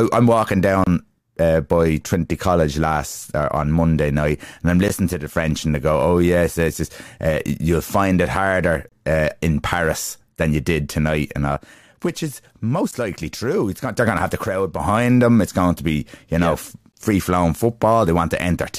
am walking down uh, by Trinity College last uh, on Monday night, and I'm listening to the French, and they go, "Oh yes, it's just, uh, you'll find it harder uh, in Paris than you did tonight," and all which is most likely true. It's going, they're going to have the crowd behind them. It's going to be, you know, yeah. f- free flowing football. They want to